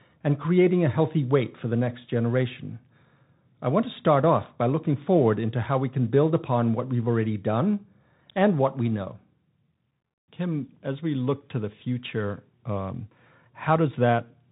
and creating a healthy weight for the next generation. I want to start off by looking forward into how we can build upon what we've already done and what we know. Kim, as we look to the future, um, how does that,